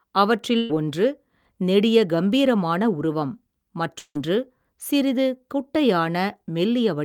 அவற்றில் ஒன்று, நெடிய கம்பீரமான உருவம், மற்றொன்று, சிறிது குட்டையான மெல்லிய